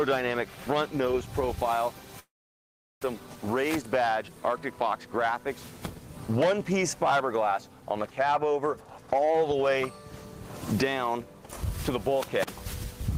aerodynamic front nose profile, raised badge, Arctic Fox graphics, one piece fiberglass on the cab over all the way down to the bulkhead.